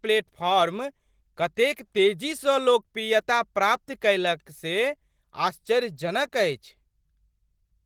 Platform कतेक तेजीसँ लोकप्रियता प्राप्त कयलक से आश्चर्यजनक अछि ।